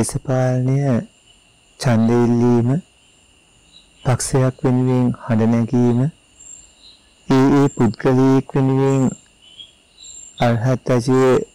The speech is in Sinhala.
දේශපාලනය ඡන්දෙ ඉල්ලීම පක්ෂයක් වෙනුවෙන් හඬ නැගීම ඒ ඒ පුද්ගලයෙක් වෙනුවෙන් අරහත් අජයේ